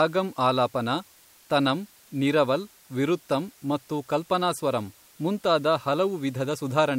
ರಾಗಂ ಆಲಾಪನ, ತನಂ, ನಿರವಲ್, ವಿರುತ್ತಂ ಮತ್ತು ಕಲ್ಪನಾಸ್ವರಂ ಮುಂತಾದ ಹಲವು ವಿಧದ ಸುಧಾರಣೆಗಳಿವೆ.